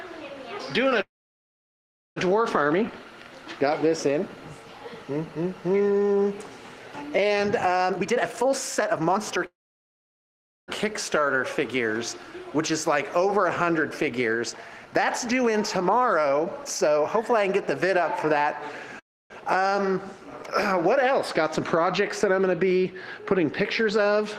doing a dwarf army. Got this in. Mm -hmm. And um, we did a full set of monster Kickstarter figures, which is like over 100 figures. That's due in tomorrow, so hopefully I can get the vid up for that. Um, what else? Got some projects that I'm going to be putting pictures of.